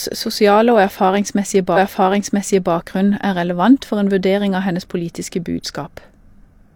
sosiale og erfaringsmessige bakgrunn er relevant for en vurdering av hennes politiske budskap.